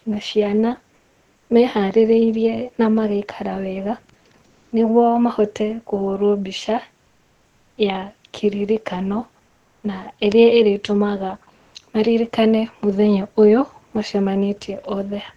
na ciana meharĩrĩirie na magaikara wega nĩguo mahote kũhũrwo mbica ya kĩririkano na ĩrĩa ĩrĩtũmaga maririkane mũthenya ũyũ macemanĩtie othe